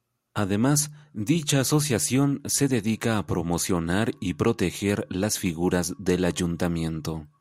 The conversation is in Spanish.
Además, dicha asociación se dedica a promocionar y proteger las figuras del Ayuntamiento.